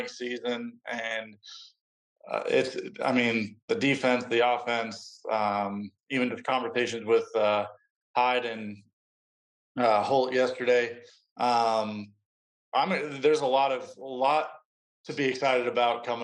season and uh, it's i mean the defense the offense um, even the conversations with uh, hyde and uh, holt yesterday um, I'm there's a lot of a lot to be excited about coming